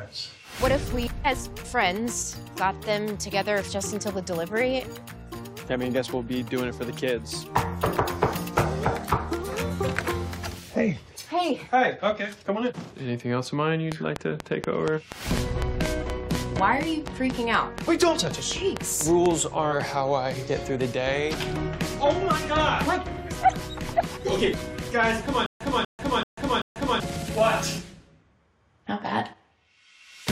What if we, as friends, got them together just until the delivery? I mean, I guess we'll be doing it for the kids. Hey. Hey. Hey, okay, come on in. Anything else of mine you'd like to take over? Why are you freaking out? Wait, don't touch it. Jeez. Rules are how I get through the day. Oh my god! What? okay, guys, come on, What? Not bad.